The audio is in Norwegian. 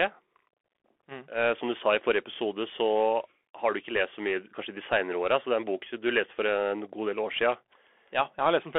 Mm. Eh, som du sa i forrige episode, så har du ikke lest så mye kanskje de seinere åra, så det er en bok du leste for en god del år sia. Ja, jeg har lest den